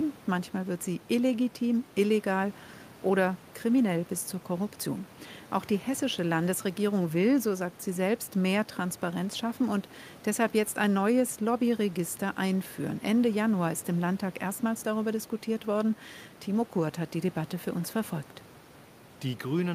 Manchmal wird sie illegitim, illegal oder kriminell bis zur Korruption. Auch die hessische Landesregierung will, so sagt sie selbst, mehr Transparenz schaffen und deshalb jetzt ein neues neues Lobbyregister einführen. Ende Januar ist im Landtag erstmals darüber diskutiert worden. Timo Kurt hat die Debatte für uns verfolgt. Die Grünen